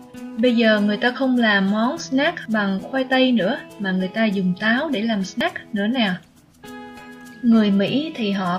bây giờ người ta không làm món snack bằng khoai tây nữa mà người ta dùng táo để làm snack nữa nè người mỹ thì họ